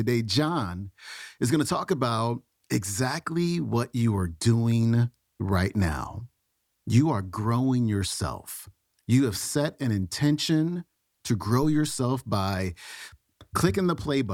today, John is going to talk about exactly what you are doing right now. You are growing yourself. You have set an intention to grow yourself by clicking the play